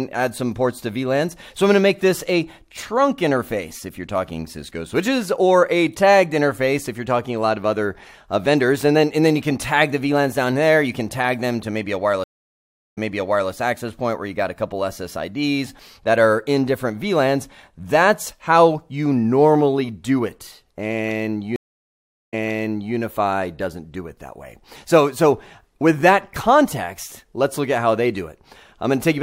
add some ports to VLANs. So I'm gonna make this a trunk interface if you're talking Cisco switches, or a tagged interface if you're talking a lot of other uh, vendors. And then, and then you can tag the VLANs down there. You can tag them to maybe a wireless access point where you got a couple SSIDs that are in different VLANs. That's how you normally do it and UniFi doesn't do it that way. So, so with that context, let's look at how they do it. I'm going to take you